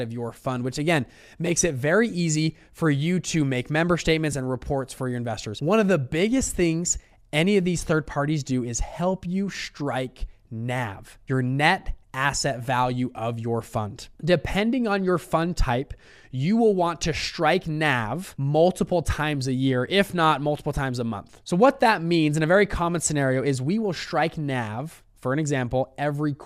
of your fund, which again makes it very easy for you to make member statements and reports for your investors. One of the biggest things any of these third parties do is help you strike NAV, your net asset value of your fund. Depending on your fund type, you will want to strike NAV multiple times a year, if not multiple times a month. So, what that means in a very common scenario is we will strike NAV, for an example, every